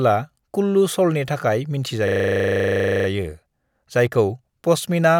कुल्लु शलनि थाखाय मिन्थि जायो, जायखौ पश्मीना,